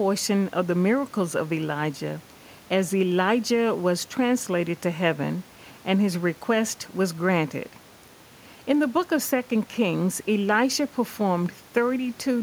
portion of the miracles of Elijah, as Elijah was translated to heaven, and his request was granted. In the book of Second Kings, Elisha performed 32